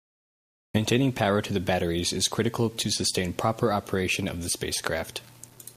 Maintaining power to the batteries is critical to sustain proper operation of the spacecraft.